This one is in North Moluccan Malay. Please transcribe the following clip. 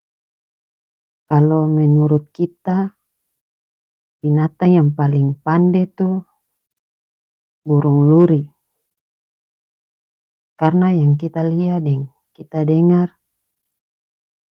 Kalo menurut kita binatang yang paleng pande tu burung luri karena yang kita lia deng kita dengar